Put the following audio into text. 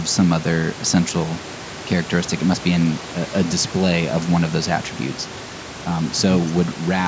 some other essential characteristic, it must be an, a, display of one of those attributes. Um, so, mm-hmm. would wrath